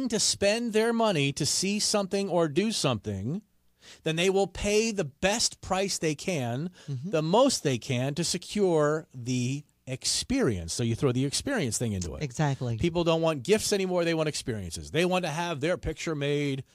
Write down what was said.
to spend their money to see something or do something, then they will pay the best price they can, mm-hmm. the most they can to secure the experience. So you throw the experience thing into it. Exactly. People don't want gifts anymore. They want experiences. They want to have their picture made